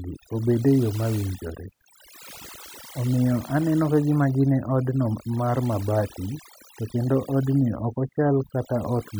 obede yo mawinjore. Omiyo aneno kagima gi e odno mar mabati. To kendo od ni ok ochal kata ot